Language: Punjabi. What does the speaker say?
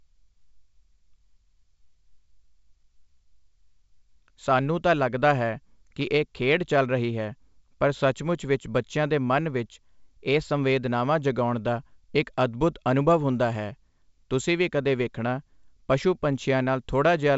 ਸਾਨੂੰ ਤਾਂ ਲੱਗਦਾ ਹੈ ਕਿ ਇਹ ਖੇਡ ਚੱਲ ਰਹੀ ਹੈ ਪਰ ਸਚਮੁੱਚ ਵਿੱਚ ਬੱਚਿਆਂ ਦੇ ਮਨ ਵਿੱਚ ਇਹ ਸੰਵੇਦਨਾਵਾਂ ਜਗਾਉਣ ਦਾ ਇਕ ਅਦਭੁਦ ਅਨੁਭਵ ਹੁੰਦਾ ਹੈ, ਤੁਸੀਂ ਵੀ ਕਦੇ ਵੇਖਣਾ ਪਸ਼ੂ ਪੰਛੀਆਂ ਨਾਲ ਥੋੜਾ ਜਿਹਾ